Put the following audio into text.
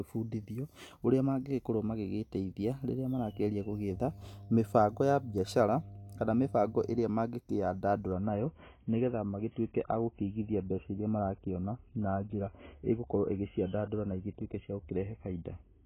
gũgĩbundithio ũrĩa mangĩkorwo magĩteithia rĩrĩa marakĩgeria gwetha mĩbango ya biacara kana mĩbango ĩrĩa mangĩkĩyandandũra nayo nĩgetha magĩtuĩke agũkĩigithia mbeca ĩrĩa marakĩona na njĩra ĩgũkorwo igĩciandandũra na igĩtuĩke cia gũkĩrehe bainda.